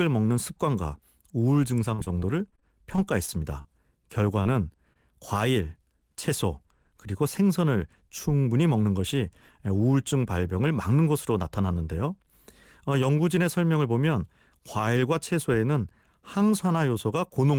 먹는 습관과 우울 증상 정도를 평가했습니다. 결과는 과일, 채소, 그리고 생선을 충분히 먹는 것이 우울증 발병을 막는 것으로 나타났는데요. 어, 연구진의 설명을 보면 과일과 채소에는 항산화 요소가 고농도로